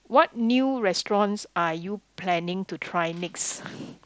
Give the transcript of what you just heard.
what new restaurants are you planning to try next